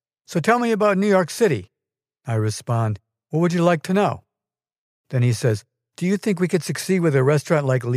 So tell me about New York City. I respond, What would you like to know? Then he says, Do you think we could succeed with a restaurant like